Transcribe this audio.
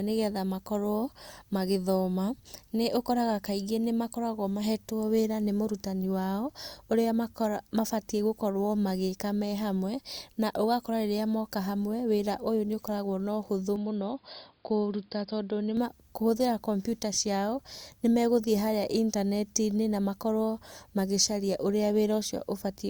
nĩ getha makorwo magĩthoma. Nĩ ũkoraga kaingĩ nĩ makoragwo mahetwo wĩra nĩ mũrutani wao, ũrĩa makoragwo mabatiĩ gũkorwo magĩĩka me hamwe, na ũgakora rĩrĩa moka hamwe wĩra ũyũ nĩ ũkũragwo na ũhũthũ mũno kũũruta tondũ nĩmakũhũthĩra kompiuta ciao, nĩ megũthiĩ harĩa intaneti-inĩ na makorwo magĩcaria ũrĩa wĩra ũcio ũbatiĩ